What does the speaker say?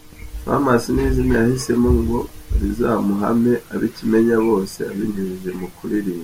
Famous ni iziha yahisemo ngo rizamuhame abe ikimenyabose abinyujije mu kuririmba.